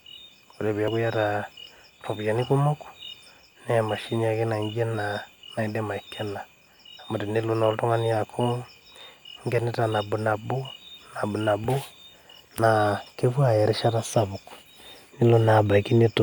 ore piaku iyata iropiyiani kumok naa emashini ake nainjio ena naidim aikena amu tenelo naa oltung'ani aaku inkenita nabo nabo, nab nabo naa kepuo aaya erishata sapuk nelo naa abaiki nitu